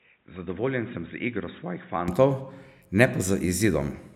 Zadovoljen sem z igro svojih fantov, ne pa z izidom.